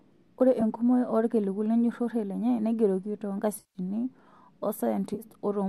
Ore enkumoi orkiliku lenjurore lenye neigeroki to nkasetini oo sayantist oo